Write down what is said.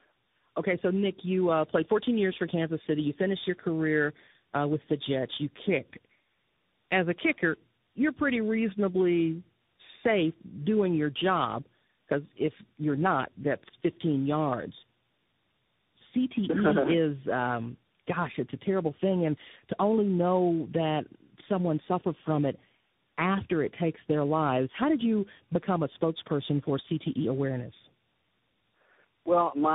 Okay, so Nick, you uh, played 14 years for Kansas City. You finished your career uh, with the Jets. You kicked. As a kicker, you're pretty reasonably safe doing your job because if you're not, that's 15 yards. CTE is, um, gosh, it's a terrible thing. And to only know that someone suffered from it after it takes their lives. How did you become a spokesperson for CTE awareness? Well, my